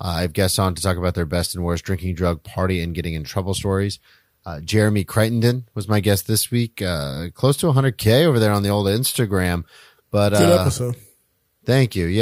Uh, I have guests on to talk about their best and worst drinking, drug, party, and getting in trouble stories. Uh, Jeremy Crichton was my guest this week. Uh, close to 100K over there on the old Instagram. But Good uh, episode. Thank you. Yeah,